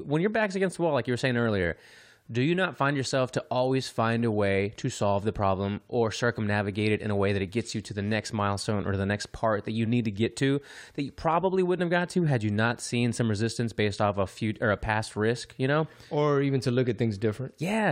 when your back's against the wall, like you were saying earlier, do you not find yourself to always find a way to solve the problem or circumnavigate it in a way that it gets you to the next milestone or the next part that you need to get to that you probably wouldn't have got to had you not seen some resistance based off a few or a past risk, you know? Or even to look at things different. Yeah,